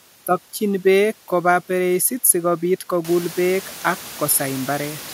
Tokyin beek koba pereisit sikobiit koguul beek ak kosai mbaret